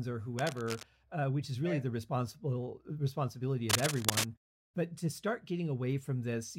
or whoever, uh, which is really the responsible responsibility of everyone. But to start getting away from this,